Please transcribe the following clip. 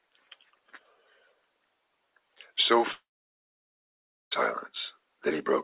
So silence; then he broke